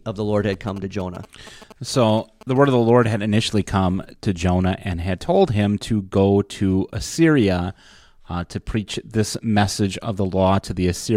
of the Lord had come to Jonah? So, the word of the Lord had initially come to Jonah and had told him to go to Assyria uh, to preach this message of the law to the